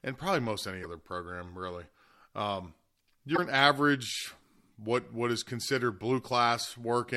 and probably most any other program, really, um, you're an average what what is considered blue class working